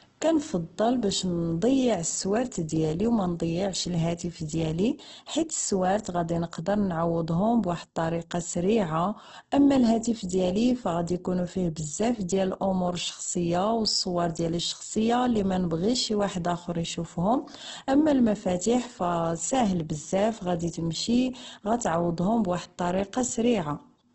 تنفضل باش نضيع السوارت ديالي و ما نضيعش الهاتف ديالي حيت السوارت غادي نقدر نعوضهم بواحد الطريقة سريعة اما الهاتف ديالي غادي يكونو فيه بزاف ديال الامور الشخصية و الصور ديالي الشخصية ليمنبغيش شي واحد اخور اشوفهم اما المفاتح سهلة بزاف غادي تمشي غتعوضهم بطريقة سريعة